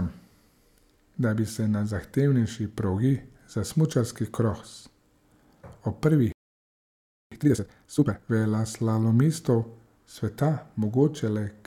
da bi se na zahtevnejši progi za smučarski kros od prvih tridesetih superveleslalomistov sveta mogoče le